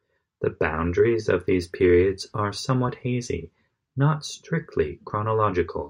The boundaries of these periods are somewhat hazy, not strictly chronological.